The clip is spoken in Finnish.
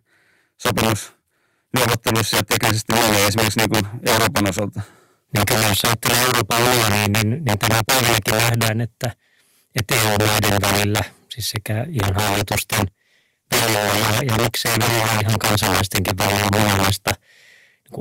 sopimus neuvotteluissa ja teknisesti menee esimerkiksi niin kuin Euroopan osalta. Niin kyllä, jos ajattelee Euroopan unionia, niin, niin tänä päivänäkin nähdään, että, että EU-maiden välillä, siis sekä ihan hallitusten välillä ja, ja miksei välillä ihan kansalaistenkin välillä on monenlaista –